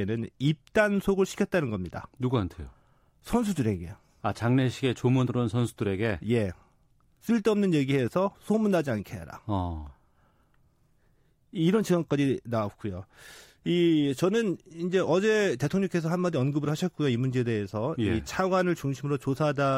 때에는 입단속을 시켰다는 겁니다. 누구한테요? 선수들에게요. 아 장례식에 조문으로 온 선수들에게 예 쓸데없는 얘기해서 소문나지 않게 해라. 어. 이런 증언까지 나왔고요. 이 저는 이제 어제 대통령께서 한마디 언급을 하셨고요. 이 문제에 대해서 예. 이 차관을 중심으로 조사단을